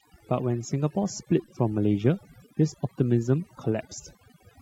but when Singapore split from Malaysia this optimism collapsed